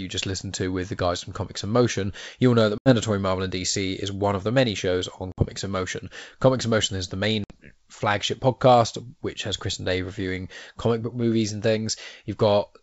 you just listened to with the guys from Comics in Motion, you'll know that mandatory Marvel and DC is one of the many shows on Comics in Motion. Comics in Motion is the main flagship podcast, which has Chris and Dave reviewing comic book movies and things. You've got